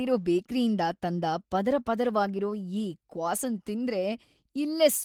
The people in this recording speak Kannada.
ಬೇಕ್ರಿಯಿಂದ ತಂದ ಪದರಪದರವಾಗಿರೋ ಈ ಕ್ವಾಸನ್‌‌ ತಿಂತಿದ್ರೆ ಇಲ್ಲೇ